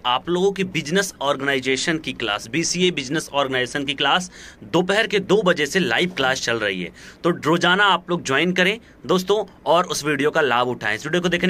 आप लोगों की बिजनेस ऑर्गेनाइजेशन की क्लास बीसीए बिजनेस ऑर्गेनाइजेशन की क्लास दोपहर के दो बजे से लाइव क्लास चल रही है तो रोजाना आप लोग ज्वाइन करें दोस्तों और उस वीडियो का लाभ उठाएं इस वीडियो को देखने